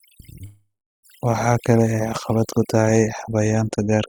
Waxa kale oo ay caqabad ku tahay habayntan gaarka